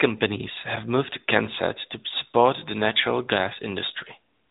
companies have moved to Kensett to support the natural gas industry.